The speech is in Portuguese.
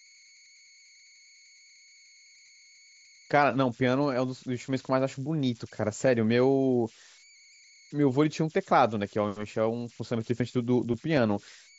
Cara, não, piano é um dos instrumentos que eu mais acho bonito, cara. Sério, o meu. Meu vô ele tinha um teclado, né? Que obviamente é um funcionamento diferente do, do, do piano.